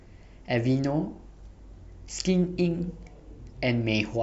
Aveeno Skin Inc and Mei